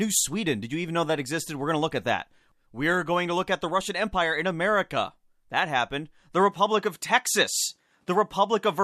New Sweden. Did you even know that existed? We're going to look at that. We are going to look at the Russian Empire in America. That happened. The Republic of Texas. The Republic of